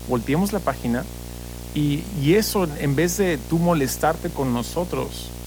volteamos la página, y, y eso, en vez de tú molestarte con nosotros